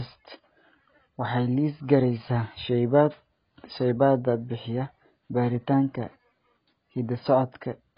waxay liis garaysaa shaybaadhada bixiya baaritaanka hidda-socodka